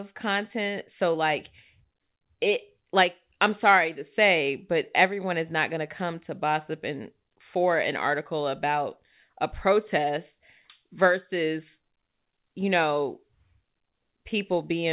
content so like it like I'm sorry to say, but everyone is not going to come to Bossip and for an article about a protest versus, you know, people being